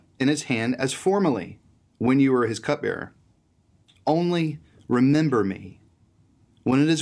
in his hand as formerly when you were his cupbearer. Only remember me when it is